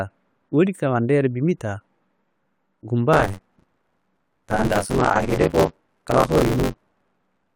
woli kafanduya ye bimi ta. Gumbayi tan dasunuwa a gede bo klafuro yumu